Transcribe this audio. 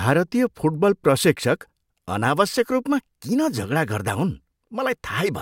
भारतीय फुटबल प्रशिक्षक अनावश्यक रूपमा किन झगडा गर्दा हुन् मलाई थाहै